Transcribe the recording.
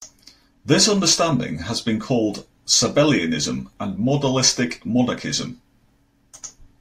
This understanding has been called Sabellianism and modalistic monarchianism.